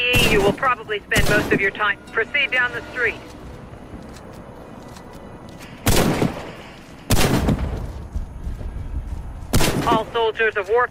you will probably spend most of your time. Proceed down the street. All soldiers of